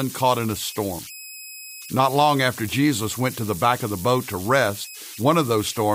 caught in a storm. Not long after Jesus went to the back of the boat to rest, one of those storms